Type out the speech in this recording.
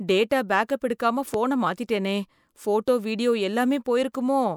Data backup எடுக்காம போன மாத்திட்டேனே. போட்டோ, வீடியோ எல்லாமே போயிருக்குமோ!